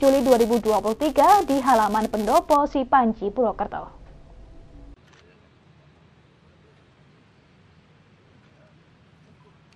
Juli 2023 di halaman pendopo Sipanci Purwokerto.